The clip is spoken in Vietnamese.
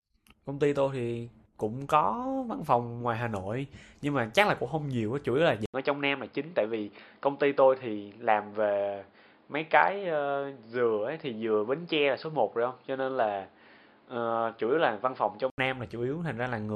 Công ty tôi thì cũng có văn phòng ngoài Hà Nội nhưng mà chắc là cũng không nhiều á, chủ yếu là vẫn ở trong Nam là chính tại vì công ty tôi thì làm về mấy cái ờ, dừa ấy thì dừa Bến Tre là số một rồi không cho nên là ờ, chủ yếu là văn phòng trong Nam là chủ yếu thành ra là